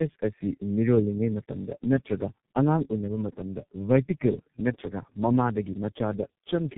ꯑꯁꯤ ꯃꯤꯔꯣꯜꯂꯤꯉꯩ ꯃꯇꯝꯗ ꯅꯠꯇ꯭ꯔꯒ ꯑꯉꯥꯡ ꯎꯅꯕ ꯃꯇꯝꯗ ꯚꯔꯇꯤꯀꯦꯜ ꯅꯠꯇ꯭꯭ꯔꯒ ꯃꯃꯥꯗꯒꯤ ꯃꯆꯥꯗ ꯆꯪꯈꯤꯗꯨꯅ